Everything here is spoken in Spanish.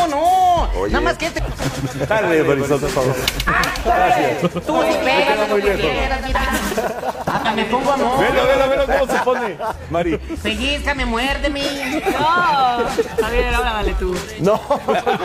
no. Nada más que este... Dale, Marisol, por favor. Ay, Gracias. Pues, tú sí pegas lo que quieras, mira. Hasta me pongo amor. Velo, velo, velo cómo se pone, Mari. Pellizcame, muérdeme. No. Oh. A ver, ahora dale tú. No.